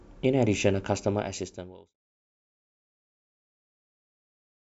in addition a customer assistant will also communicate with users on the same platforms